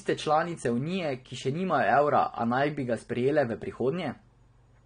tiste članice Unije, ki še nimajo evra, a naj bi ga sprejele v prihodnje?